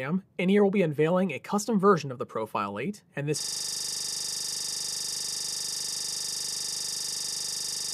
Jam, will be unveiling a custom version of the ProPhile 8, and this